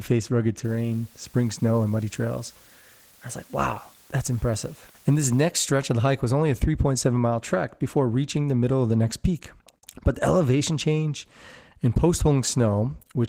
face rugged terrain, spring snow, and muddy trails. I was like, wow, that's impressive. And this next stretch of the hike was only a 3.7 mile trek before reaching the middle of the next peak. But the elevation change and post holing snow, which